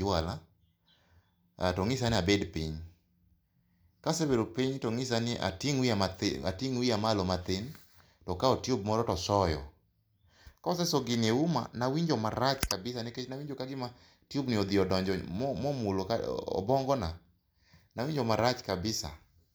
jwala to onyisa ni abed piny. Ka asebedo piny to onyisa ni ating' ma piny ating' wiya malo matin, to okawo tube moro to osoyo, kose soyo gini euma, ne awinjo marach kabisa nikech ne awinjo ka gima tube no nodonjo momulo obuongona. Ne awinjo marach kabisa.